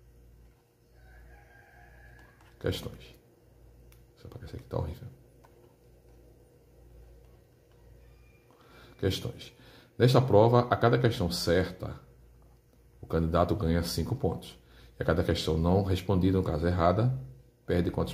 questões. Essa aqui tá horrível. Questões. Nesta prova, a cada questão certa, o candidato ganha 5 pontos. E a cada questão não respondida, no caso errada, perde quantos